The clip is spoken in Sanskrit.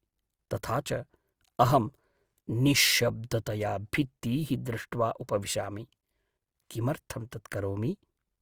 तथा च अहं निश्शब्दतया भित्तीः दृष्ट्वा उपविशामि, किमर्थं तत् करोमि